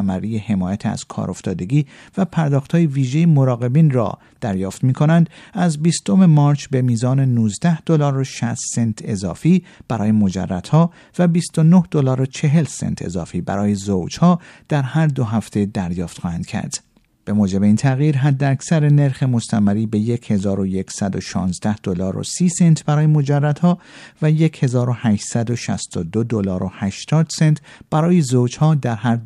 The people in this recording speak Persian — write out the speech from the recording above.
مستمری حمایت از کارافتادگی و پرداختهای ویژه مراقبین را دریافت می کنند از 20 مارچ به میزان 19 دلار و 60 سنت اضافی برای مجردها و 29 دلار و 40 سنت اضافی برای زوجها در هر دو هفته دریافت خواهند کرد. به موجب این تغییر حداکثر نرخ مستمری به 1116 دلار و 30 سنت برای مجردها و 1862 دلار و 80 سنت برای زوجها در هر دو